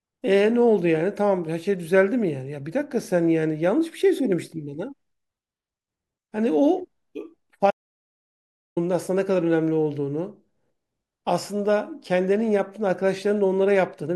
E ne oldu yani? Tamam her şey düzeldi mi yani? Ya bir dakika sen yani yanlış bir şey söylemiştin bana. Hani o bunun aslında ne kadar önemli olduğunu. Aslında kendilerinin yaptığını, arkadaşlarının da onlara yaptığını,